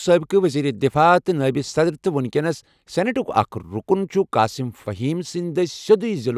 سٲبِقہٕ ؤزیٖر دِفاع تہٕ نٲیِب صدٕر تہٕ وٕنٛکیٚس سِنیٹُک اَکھ رُکُن چھٗ قاسِم فٔہیٖم سٕنٛدِ دٔسہِ سیوٚدُے ضِلعُک